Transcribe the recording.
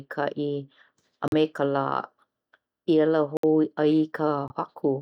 Maikaʻi, a me ka Lā i ala hou ai Ka Haku.